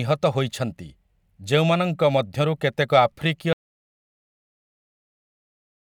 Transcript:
ନିହତ ହୋଇଛନ୍ତି, ଯେଉଁମାନଙ୍କ ମଧ୍ୟରୁ କେତେକ ଆଫ୍ରିକୀୟ